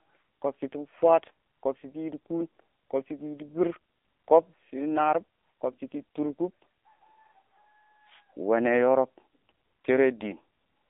kɔb shitin fwaəd kɔb shɪtɪn yiɪdɪkʊn kɔb shitin yɪdɪbɪr kɔb shɪtɪn naar kɔb shɪtɪn tʊrkʊb wene yɔrʊb shɛrɛ dɪɪn,